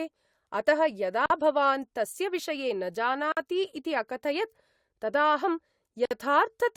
अतः यदा भवान् तस्य विषये न जानाति इति अकथयत् तदा अहं यथार्थतया